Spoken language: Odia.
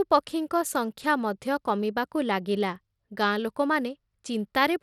ପଶୁପକ୍ଷୀଙ୍କ ସଂଖ୍ୟା ମଧ୍ୟ କମିବାକୁ ଲାଗିଲା, ଗାଁ ଲୋକମାନେ ଚିନ୍ତାରେ